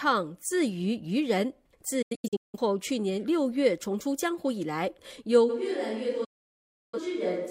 唱，自娱娱人。自疫情过后，去年六月重出江湖以来，有越来越多之人